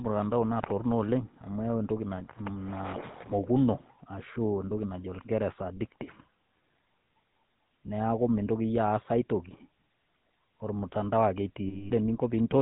olmutandao naa toronok oleng amu keyau entoki naji mokuno aashu entoki najo nkirisa addictive neeku mintoki iyie aas aitoki olmutandao ake itii ore eninko pee intoris